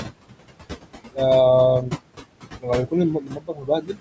آه لما بيكون الم- المطبخ مبهدل